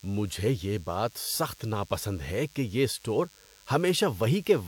مجھے یہ بات سخت ناپسند ہے کہ یہ اسٹور ہمیشہ وہی کہ